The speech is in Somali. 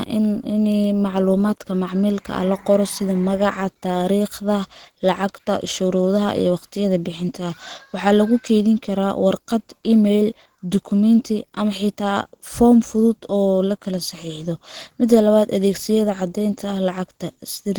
in macluumaadka macamilka la qoro sidi Magaca taariikhda, lacagta, shuruudaha, iyo waqtiyada bixinta. Waxaa lagu keydiyaa warqad, email, dukumeenti ama xitaa foom fudud oo la kala saxiixdo. Mida labad waa. Adeegsiga Caddeynta Lacagta sidi